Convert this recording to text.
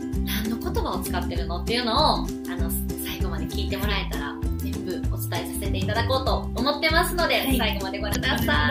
言葉を使ってるのっていうのをあの最後まで聞いてもらえたら全部お伝えさせていただこうと思ってますので、はい、最後までごください。は